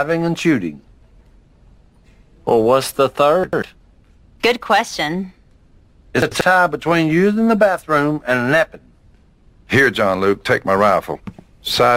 driving and shooting. Well, what's the third? Good question. It's a tie between using the bathroom and napping. Here, John Luke, take my rifle. Si,